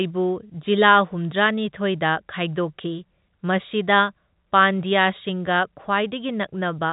ꯖꯤꯂꯥ ꯍꯨꯝꯗ꯭ꯔꯥꯅꯤꯊꯣꯢꯗ ꯈꯥꯏꯗꯣꯛꯈꯤ, ꯃꯁꯤꯗ ꯄꯥꯟꯗ꯭ꯌꯁꯤꯡꯒ ꯈ꯭ꯋꯥꯏꯗꯒꯤ ꯅꯛꯅꯕ